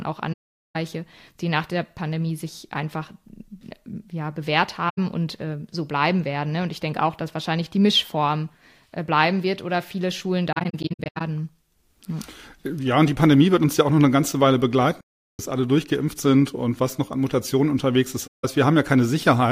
auch andere Bereiche, die nach der Pandemie sich einfach äh, ja, bewährt haben und äh, so bleiben werden. Ne? Und ich denke auch, dass wahrscheinlich die Mischform äh, bleiben wird oder viele Schulen dahin gehen werden. Ja, und die Pandemie wird uns ja auch noch eine ganze Weile begleiten, bis alle durchgeimpft sind und was noch an Mutationen unterwegs ist. heißt, wir haben ja keine Sicherheit,